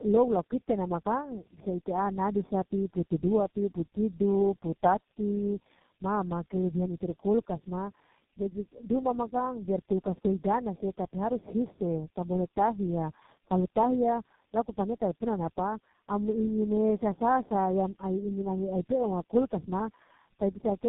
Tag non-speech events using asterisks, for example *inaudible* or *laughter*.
irow low low laku ki amakang bisa ite anisa, iputu dua pi, putidu, putati, mama kelebihan *unintelligible* kulkas ma jadi duma ma kang biar kulkas huawdana te harus hise tabole tahya, kalu tahya laku paneka ipuna napa amu imi'e sasa ai ingin *unintelligible* ai pea ma kulkas ma, tai bisa